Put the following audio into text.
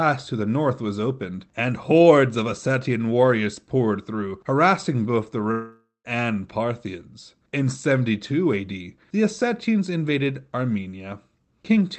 Pass to the north was opened, and hordes of Ossetian warriors poured through, harassing both the and Parthians. In 72 AD, the Ossetians invaded Armenia, King